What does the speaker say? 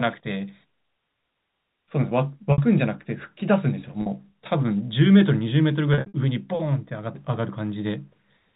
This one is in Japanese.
なくて、そうなんです。わ、湧くんじゃなくて吹き出すんですよ。もう多分10メートル、20メートルぐらい上にボーンって上が、上がる感じで。